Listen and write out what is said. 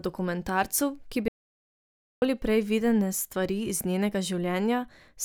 dokumentarcu, ki nikoli prej videne stvari iz njenega življenja,